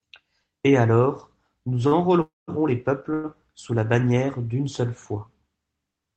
Et alors, nous enrôlerons les peuples sous la bannière d'une seule foi.